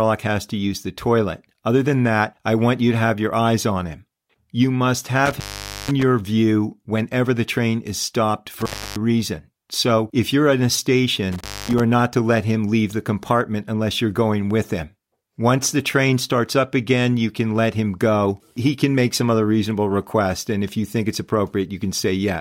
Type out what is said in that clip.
Sherlock has to use the toilet. Other than that, I want you to have your eyes on him. You must have your view whenever the train is stopped for reason. So if you're in a station, are not to let him leave the compartment unless you're going with him. Once the train starts up again, you can let him go. He can make some other reasonable request, and if you think it's appropriate, you can say yes.